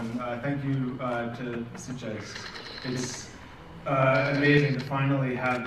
Uh, thank you uh, to Sitges. It's uh, amazing to finally have